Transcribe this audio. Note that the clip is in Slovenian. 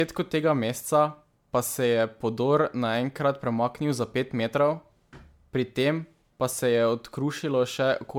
začetku tega meseca pa se je podor naenkrat premaknil za pet metrov, pri tem pa se je odkrušilo še okoli